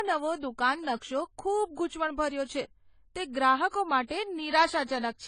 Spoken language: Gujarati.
નવો દુકાન નકશો ખૂબ ગૂંચવણભર્યો છે. તે ગ્રાહકો માટે નિરાશાજનક